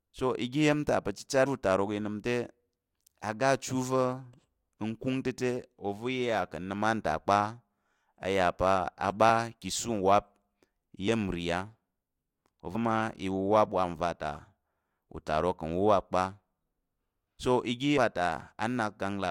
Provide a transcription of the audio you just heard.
so oga iya̱m ta pa̱ chichat utarok i nəm te, oga achu va̱ nkung ta te, ova̱ iya ka̱ nəm wanta kpa, a yà pa̱ a ɓa ka̱ asa̱l- wu nwap iya̱m nri á ova̱ ma i wap wa nva ta utarok a̱ wuwap kpa, so oga iya̱ va̱ ta nak kag n là